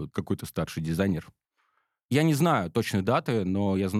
какой-то старший дизайнер. Я не знаю точной даты, но я